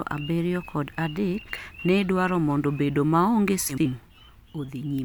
abirio kod adek ne dwaro mondo bedo maonge simu odhi